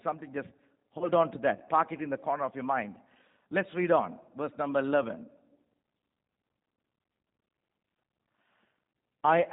something. Just hold on to that, park it in the corner of your mind. Let's read on. Verse number 11. I